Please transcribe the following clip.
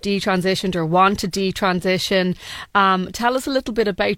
detransitioned or want to detransition. Um, tell us a little bit about